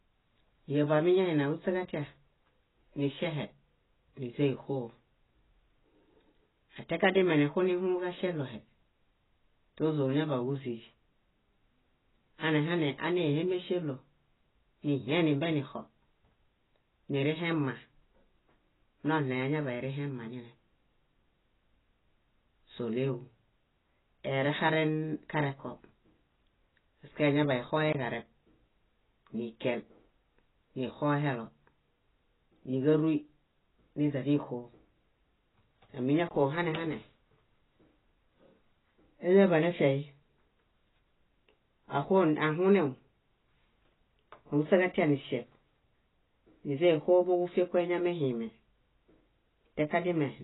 Híeḃo miñaini áhuśaġatia niŝehe níźanixoo. Atiakadime nixunihũġaŝelohe, túzuġuñaḃaġuzii. Hanehane ánehemeŝelo, nihienimbenixo, nirĩhema, noɭẽ añaḃanirĩhemanilem, sóɭeġu, erexaren kareko paske añaḃanixohe kareb, nikiẽl nixohelo, níġaruy níźanixoo. Amiñaxo hanehane, eñaḃanefiay. Áxo ahunew, áhuśaġatia niŝeḃ níźanixooboġufieko eñamehiime, atiakadime